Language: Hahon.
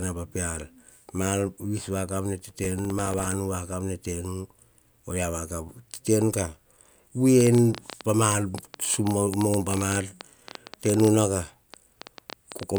pa pe ar. Vis vakav nene tetenu. Va vanu vakav ne tenu, oria vakavu. Tete nu ka vui pa ma sum, ubam ar, tete nu nao, ka